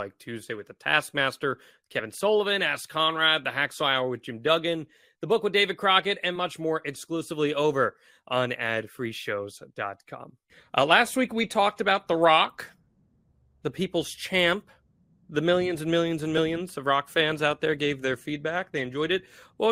like Tuesday with the Taskmaster, Kevin Sullivan, Ask Conrad, The Hacksaw Hour with Jim Duggan, The Book with David Crockett, and much more exclusively over on adfreeshows.com. Uh, last week we talked about The Rock, the people's champ. The millions and millions and millions of rock fans out there gave their feedback. They enjoyed it. What,